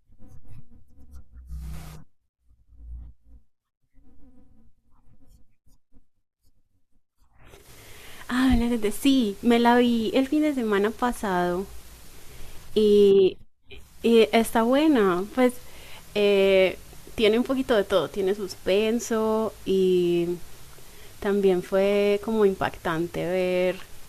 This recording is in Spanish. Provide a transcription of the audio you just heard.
Ah, la de- sí, me la vi el fin de semana pasado y, y está buena. Pues eh, tiene un poquito de todo, tiene suspenso y también fue como impactante ver,